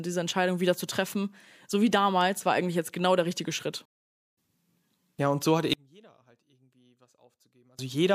diese Entscheidung wieder zu treffen, so wie damals, war eigentlich jetzt genau der richtige Schritt. Ja, und so hat eben jeder halt irgendwie was aufzugeben. Also jeder